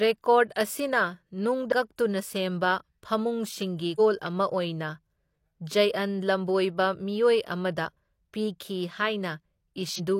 record ꯑꯁꯤꯅ ꯅꯨꯡꯗꯒꯤ ꯀꯛꯇꯨꯅ ꯁꯦꯝꯕ ꯐꯃꯨꯡꯁꯤꯡꯒꯤ ꯈꯨꯗꯣꯜ ꯑꯃ ꯑꯣꯏꯅ ꯖꯩꯑꯟ ꯂꯝꯕꯣꯏꯕ ꯃꯤꯑꯣꯏ ꯑꯃꯗ ꯄꯤꯈꯤ ꯍꯥꯏꯅ ꯏꯁꯤꯟꯗꯨꯅ